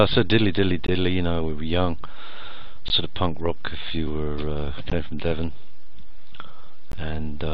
I said dilly dilly dilly, you know, we were young. Sort of punk rock if you were, uh, came from Devon. And,